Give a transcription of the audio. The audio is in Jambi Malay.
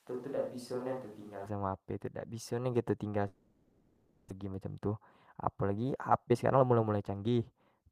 tu dak biso nian tinggal dari hp tu dak biso nian tinggal teknologi macam tu apo lagi hp sekarang lah mulai mulai canggih